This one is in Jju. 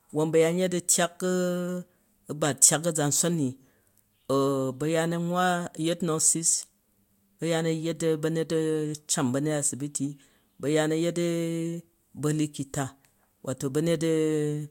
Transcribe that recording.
wwon bayanyet ba a̱ tyak a̱zanson mi, ba̱yanyet an wwa, yet nursis, ba̱nyet can ba̱nyet asibiti, ba̱yaan a̱yet ba̱likita, wato banyet e e,